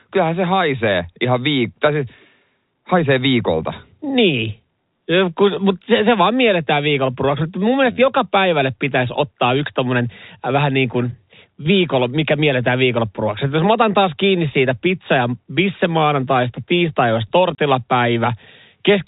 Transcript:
kyllähän se haisee ihan viik... Tai siis haisee viikolta. Niin. Mutta se, se, vaan mielletään viikonloppuruoksi. Mun mielestä mm. joka päivälle pitäisi ottaa yksi tommonen äh, vähän niin kuin viikolla, mikä mielletään viikonloppuruoksi. jos mä otan taas kiinni siitä pizza ja bisse maanantaista, tiistai olisi tortillapäivä –